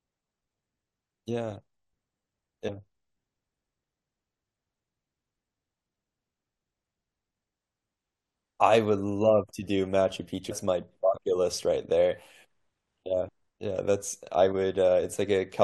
yeah, yeah. I would love to do Machu Picchu. That's my bucket list right there. Yeah. Yeah, that's I would uh it's like a couple